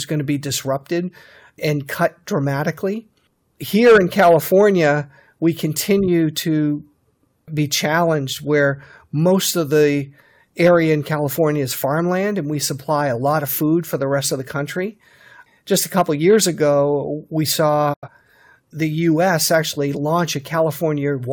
going to be disrupted and cut dramatically. Here in California, we continue to be challenged where most of the area in California is farmland and we supply a lot of food for the rest of the country. Just a couple years ago, we saw the US actually launch a California